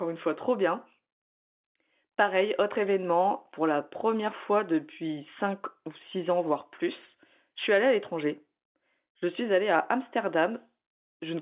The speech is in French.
une fois trop bien. Pareil, autre événement, pour la première fois depuis 5 ou 6 ans, voire plus, je suis allée à l'étranger. Je suis allée à Amsterdam. Je ne